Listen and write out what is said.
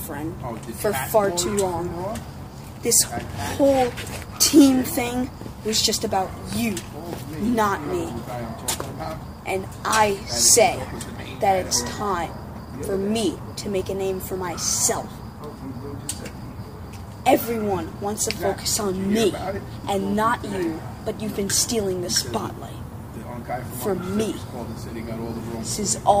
friend oh, for far too long. This whole team thing was just about you, not me. And I say that it's time for me to make a name for myself. Everyone wants to focus on me and not you, but you've been stealing the spotlight for me. This is